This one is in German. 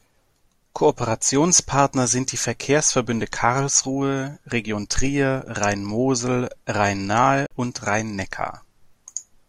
Kooperationspartner sind die Verkehrsverbünde Karlsruhe, Region Trier, Rhein-Mosel, Rhein-Nahe und Rhein-Neckar.